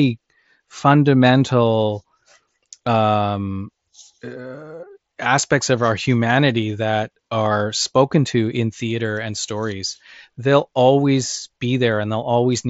fundamental um uh, aspects of our humanity that are spoken to in theater and stories they'll always be there and they'll always